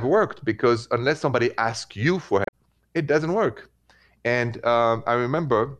worked because unless somebody asks you for it doesn't work. And um, I remember